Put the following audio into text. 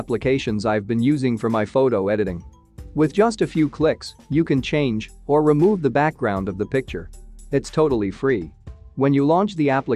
applications I've been using for my photo editing. With just a few clicks, you can change or remove the background of the picture. It's totally free. When you launch the